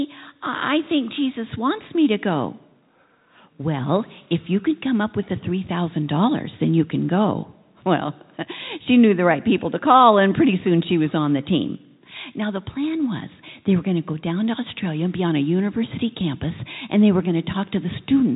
I think Jesus wants me to go. Well, if you can come up with the $3,000, then you can go. Well, she knew the right people to call, and pretty soon she was on the team. Now, the plan was they were going to go down to Australia and be on a university campus, and they were going to talk to the students